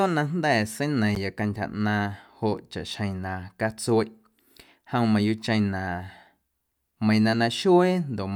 na jnda̱ seinaⁿya cantyja ꞌnaaⁿꞌ joꞌ chaꞌxjeⁿ na catsueꞌ jom mayuuꞌcheⁿ na meiiⁿ na naxuee ndoꞌ